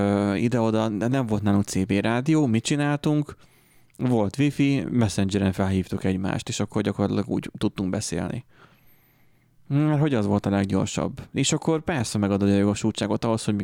uh, ide-oda, nem volt nálunk CB rádió, mit csináltunk? Volt wifi, messengeren felhívtuk egymást, és akkor gyakorlatilag úgy tudtunk beszélni mert hogy az volt a leggyorsabb. És akkor persze megadod a jogosultságot ahhoz, hogy